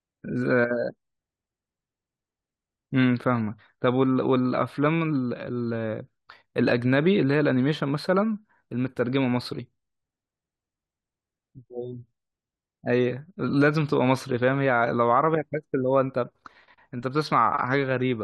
ز- امم فاهمك طب وال... والافلام ال... ال... الاجنبي اللي هي الانيميشن مثلا المترجمه مصري اي لازم تبقى مصري فاهم هي لو عربي هتحس اللي هو انت انت بتسمع حاجه غريبه